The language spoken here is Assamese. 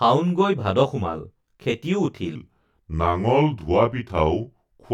শাওণ গৈ ভাদ সোমাল খেতিও উঠিল নাঙল ধোৱা পিঠাও খোৱা